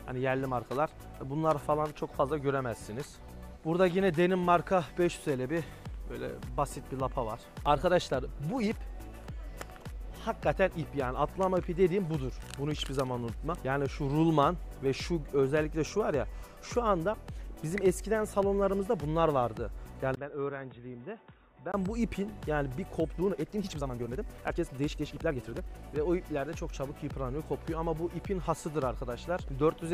Hani yerli markalar. Bunlar falan çok fazla göremezsiniz. Burada yine denim marka 500 TL bir böyle basit bir lapa var. Arkadaşlar bu ip hakikaten ip yani atlama ipi dediğim budur. Bunu hiçbir zaman unutma. Yani şu rulman ve şu özellikle şu var ya şu anda bizim eskiden salonlarımızda bunlar vardı. Yani ben öğrenciliğimde ben bu ipin yani bir koptuğunu ettiğini hiçbir zaman görmedim. Herkes değişik değişik ipler getirdi. Ve o ipler de çok çabuk yıpranıyor, kopuyor. Ama bu ipin hasıdır arkadaşlar. 450